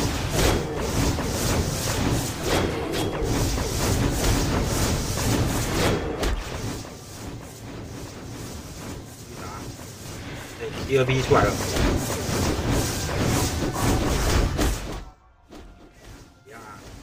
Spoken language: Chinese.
打，第二批出来了。呀，